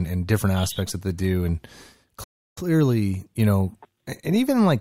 and, and different aspects that they do, and clearly, you know, and even like